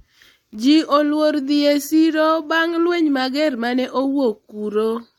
ji olwor dhi e siro bang' lweny mager mane owuok kuro